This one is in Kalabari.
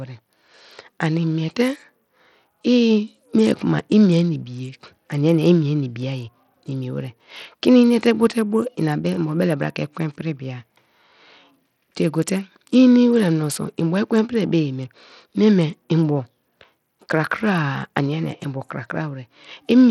warari, ani miete i me kuma i mie na ibiye ania nia i mie na ibiya-ye nimi warari. Keni inate bote bo ina be mbo belebra ke ekwen i pri bia tie gote i nimi warari menso mbo ekwen i pri be ye me ma me mbo krakra-a ania nia mbo krakra warari. I mie